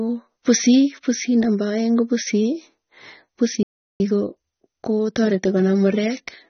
pusii, pusii number aeng ko pusii. Pusii ko koo toreti konam murek